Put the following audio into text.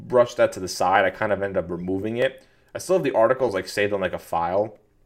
brushed that to the side. I kind of ended up removing it. I still have the articles like saved on like a file.